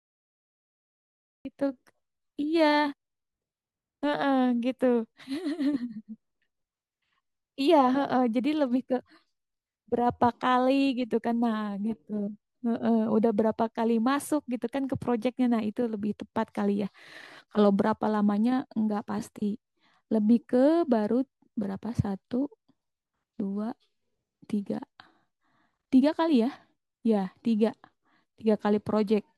gitu iya eh, gitu iya heeh jadi lebih ke berapa kali gitu kan nah gitu Heeh, udah berapa kali masuk gitu kan ke projectnya nah itu lebih tepat kali ya Kalau berapa lamanya nggak pasti. Lebih ke baru berapa? Satu, dua, tiga. Tiga kali ya? Ya, tiga. Tiga kali project.